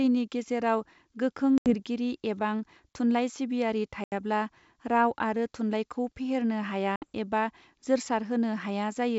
हारिनि गेजेराव गोखों लिरगिरि एबां थुनलाइ सिबियारि थायाब्ला राव आरो थुनलायखौ फेहेरनो हाया एबा जोरसार होनो हाया जायो.